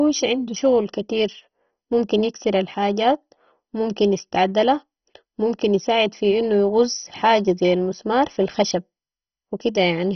عندهو شغل كتير، ممكن يكسر الحاجات ممكن يستعدلها و ممكن يساعد في انو يغز حاجة زي المسمار في الخشب و كده يعني.